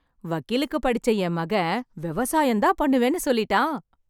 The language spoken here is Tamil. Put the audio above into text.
வக்கீலுக்கு படிச்ச என் மகன், விவசாயம் தான் பண்ணுவேன்னு சொல்லீட்டான்!